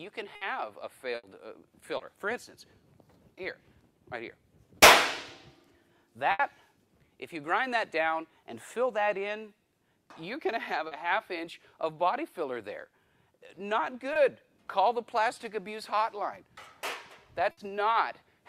you can have a failed uh, filler. For instance, here, right here. That, if you grind that down and fill that in, you're going to have a half inch of body filler there. Not good. Call the plastic abuse hotline. That's not